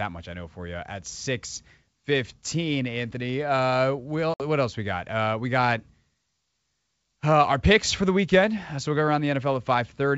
that much I know for you, at 6 15, Anthony. Uh, we'll, what else we got? Uh, we got uh, our picks for the weekend. Uh, so we'll go around the NFL at 5.30.